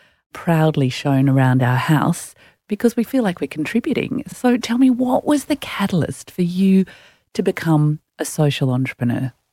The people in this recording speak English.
proudly shown around our house because we feel like we're contributing. So tell me, what was the catalyst for you to become a social entrepreneur?